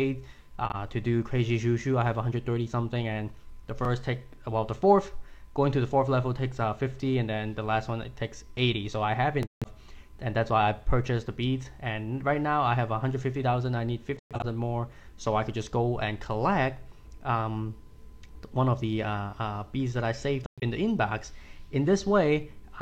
Jade uh, to do Crazy Xu Chu I have 130 something, and the first take well the fourth going to the fourth level takes uh, 50, and then the last one it takes 80. So I have enough and that's why I purchased the beads. And right now I have 150,000. I need 50,000 more, so I could just go and collect um, one of the uh, uh, beads that I saved up in the inbox. In this way,